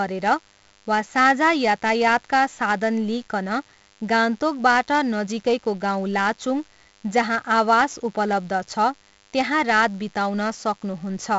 गरेर वा साझा यातायातका साधन लिइकन गान्तोकबाट नजिकैको गाउँ लाचुङ, जहाँ आवास उपलब्ध छ, त्यहाँ रात बिताउन सक्नुहुन्छ।